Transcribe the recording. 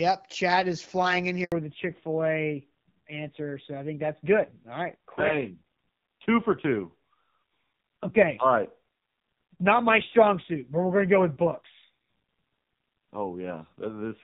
Yep, Chad is flying in here with a Chick Fil A answer, so I think that's good. All right, quick, Bang. two for two. Okay. All right. Not my strong suit, but we're going to go with books. Oh yeah, this is